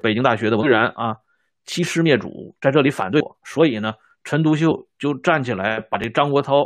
北京大学的居然啊，欺师灭主，在这里反对我，所以呢，陈独秀就站起来把这张国焘